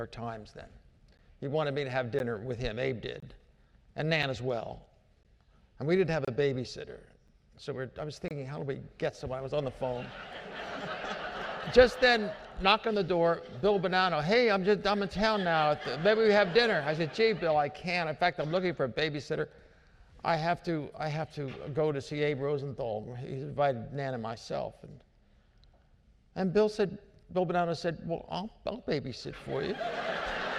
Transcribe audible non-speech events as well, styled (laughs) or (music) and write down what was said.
York Times then. He wanted me to have dinner with him, Abe did, and Nan as well. And we didn't have a babysitter. So I was thinking, how do we get someone? I was on the phone. (laughs) just then, knock on the door, Bill Bonanno, hey, I'm, just, I'm in town now. Maybe we have dinner. I said, gee, Bill, I can't. In fact, I'm looking for a babysitter. I have to, I have to go to see Abe Rosenthal. He invited Nan and myself. And, and Bill said, Bill Bonanno said, Well, I'll, I'll babysit for you. (laughs)